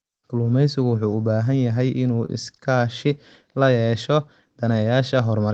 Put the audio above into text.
Kalluumeysigu wuxuu u baahan yahay inuu iskaashi la yeesho daneeyayaasha